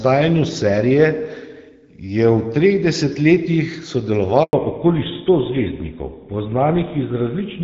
nastajanju serije je v treh desetletjih sodelovalo okoli sto zvezdnikov, poznanih iz različnih